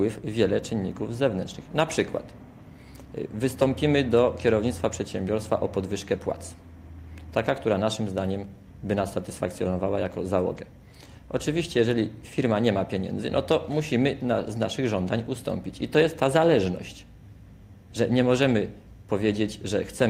wiele czynników zewnętrznych, na przykład wystąpimy do kierownictwa przedsiębiorstwa o podwyżkę płac. Taka, która naszym zdaniem by nas satysfakcjonowała jako załogę. Oczywiście, jeżeli firma nie ma pieniędzy, no to musimy na, z naszych żądań ustąpić. I to jest ta zależność, że nie możemy powiedzieć, że chcemy